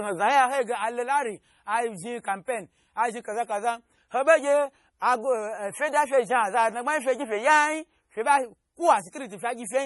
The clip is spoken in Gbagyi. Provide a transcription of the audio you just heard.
zha zha yahoyige alo lari alo compan azhni compan azhn, kaza kaza hoba gye agwo ofe da fe zhni aza adagbayi fe ba kwa a security fye gy yi